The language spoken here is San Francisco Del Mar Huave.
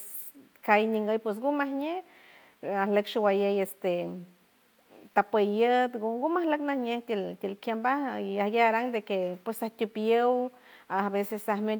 call ninguey ps ngumajñej, ajleck showalley, este tapo iet ngumajleck najñe tiel tiel kiambaj, ajguey arang de que pues ajtipic yow, aj veces ajmueld